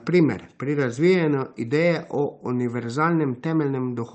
primer pri razvijanju ideje o univerzalnem temeljnem